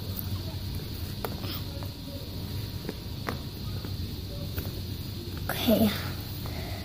Okay.